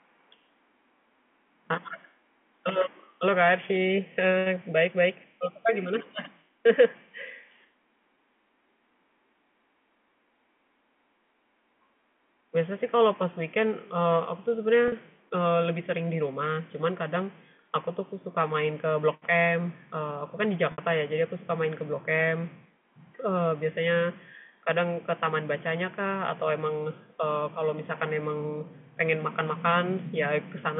Halo, halo Kak Arsi. Eh, Baik-baik. Kalau Kakak gimana? Biasa sih kalau pas weekend, eh, aku tuh sebenarnya eh, lebih sering di rumah. Cuman kadang aku tuh suka main ke Blok M. Eh, aku kan di Jakarta ya, jadi aku suka main ke Blok M. Eh, biasanya kadang ke taman bacanya kah, atau emang eh, kalau misalkan emang pengen makan-makan, ya ke sana